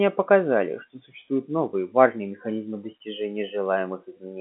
показали, что существуют новые, важные механизмы достижения желаемых изменений.